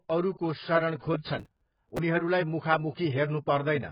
अरूको शरण खोज्छन्, उनीहरूलाई मुखामुखी हेर्नु पर्दैन।